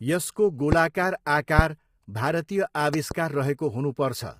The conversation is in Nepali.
यसको गोलाकार आकार भारतीय आविष्कार रहेको हुनुपर्छ।